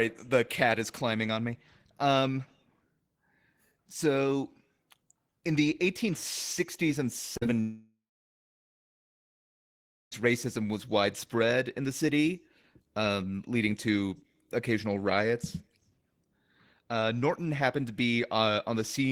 the cat is climbing on me. Um, so, in the 1860s and 70s, racism was widespread in the city, um, leading to occasional riots. Uh, Norton happened to be uh, on the scene